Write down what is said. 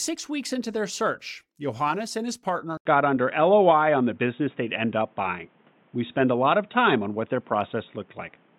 six weeks into their search, Johannes and his partner got under LOI on the business they'd end up buying. We spend a lot of time on what their process looked like.